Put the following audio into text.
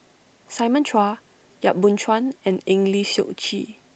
Simon Chua Yap Boon Chuan and Eng Lee Seok Chee